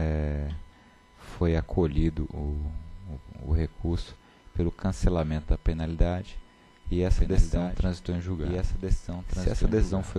é, foi acolhido o, o, o recurso pelo cancelamento da penalidade e essa decisão transitou em julgado. Se essa decisão foi